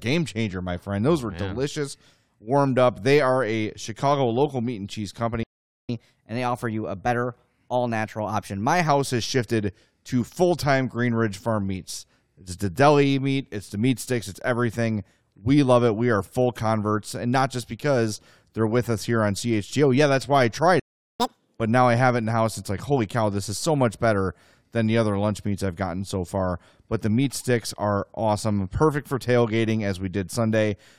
game changer, my friend. Those were yeah. delicious, warmed up. They are a Chicago local meat and cheese company, and they offer you a better, all natural option. My house has shifted to full time Greenridge Farm meats. It's the deli meat, it's the meat sticks, it's everything. We love it. We are full converts, and not just because they're with us here on CHGO. Yeah, that's why I tried it, but now I have it in house. It's like, holy cow, this is so much better than the other lunch meats I've gotten so far. But the meat sticks are awesome, perfect for tailgating as we did Sunday.